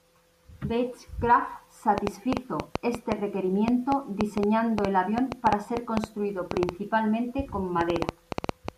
Beechcraft satisfizo este requerimiento diseñando el avión para ser construido principalmente con madera.